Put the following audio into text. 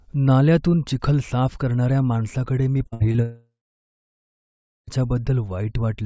नाल्यातून चिखल साफ करणाऱ्या माणसाकडे मी पाहिलं त्याच्याबद्दल वाईट वाटलं.